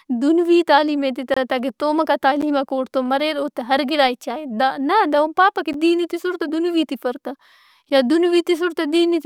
دُنوِی تعلیم ایتہِ تہ تاکہ تومکا تعلیماک اوڑتو مریر۔ اوتا ہر گِڑا ئے چائہہ۔ دا نہ دہن پاپہ کہ دینی تِسٹ تہ دُنوِی تِفر تہ۔ یا دُنوِی تسٹ تہ دینی